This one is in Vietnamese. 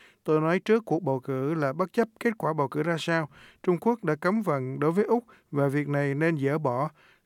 Tôi nói trước cuộc bầu cử là bất chấp kết quả bầu cử ra sao, Trung Quốc đã cấm vận đối với Úc và việc này nên dỡ bỏ